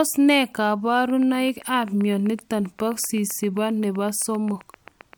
nee kabarunoik ap mionitok po sisipo nepo somok ?